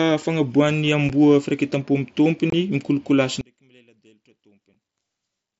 fagnaboahan'ny amboa firaiketam-po amin'ny tompony: mikolokolasy ndraiky mileladelatra tompony.